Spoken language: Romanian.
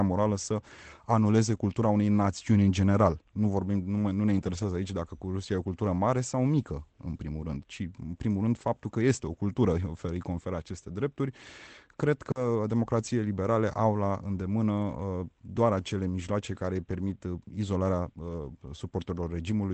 morală să anuleze cultura unei națiuni în general. Nu vorbim, nu, nu ne interesează aici dacă cu Rusia e o cultură mare sau mică, în primul rând, ci primul rând faptul că este o cultură, îi oferă, îi conferă aceste drepturi cred că democrațiile liberale au la îndemână uh, doar acele mijloace care permit uh, izolarea uh, suportorilor regimului